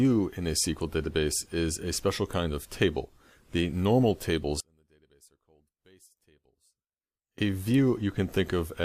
view in a SQL database is a special kind of table. The normal tables in the database are called base tables. A view you can think of